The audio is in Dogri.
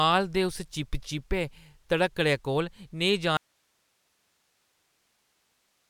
माल दे उस चिपचिपे ध्रक्कड़ै कोल नेईं जान